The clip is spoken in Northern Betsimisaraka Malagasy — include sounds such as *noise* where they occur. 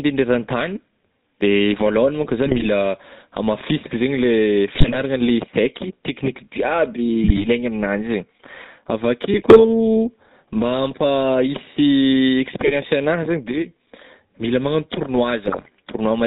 indrindra eran-tany de voalôgny manko zah mila amafisiko zegny le fiagnaragna le eseky, tekniky jiaby ilaigna amin'anjy i zegny, *noise* avy akeo koa oh, mba ampa *hesitation* hisy *hesitation* experience anaha zany de mila magnano tournoi zah, tournoi